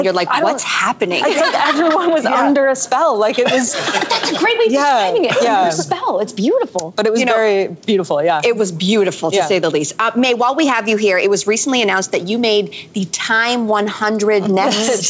you're like, what's happening? It's like everyone was yeah. under a spell. Like it was. that's a great way of yeah, describing it. Yeah. Under a spell. It's beautiful. But it was you know, very beautiful. Yeah. It was beautiful to yeah. say the least. Uh, Mae, while we have you here, it was recently announced that you made the Time 100 Next